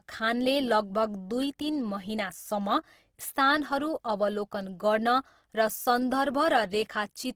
खानले लगभग दुई तिन महिनासम्म स्थानहरू अवलोकन गर्न र सन्दर्भ र रेखाचित्रहरू